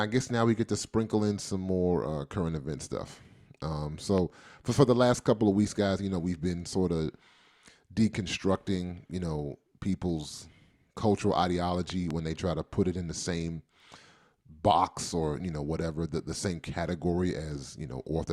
I guess now we get to sprinkle in some more uh, current event stuff. Um, so for, for the last couple of weeks, guys, you know, we've been sort of deconstructing, you know, people's cultural ideology when they try to put it in the same box or you know whatever the, the same category as you know